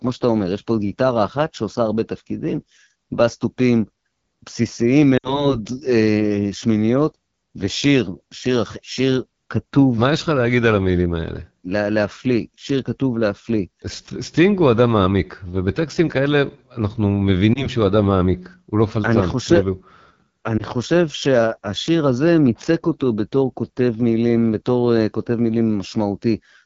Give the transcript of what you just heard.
כמו שאתה אומר, יש פה גיטרה אחת שעושה הרבה תפקידים, בסטופים בסיסיים מאוד, אה, שמיניות, ושיר, שיר, שיר שיר כתוב... מה יש לך להגיד על המילים האלה? לה, להפליא, שיר כתוב להפליא. סט, סטינג הוא אדם מעמיק, ובטקסטים כאלה אנחנו מבינים שהוא אדם מעמיק, הוא לא פלצן. אני חושב, כאילו. אני חושב שהשיר הזה מיצק אותו בתור כותב מילים, בתור uh, כותב מילים משמעותי.